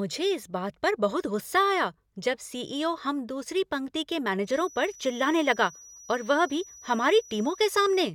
मुझे इस बात पर बहुत गुस्सा आया जब सी.ई.ओ. हम दूसरी पंक्ति के मैनेजरों पर चिल्लाने लगा और वह भी हमारी टीमों के सामने।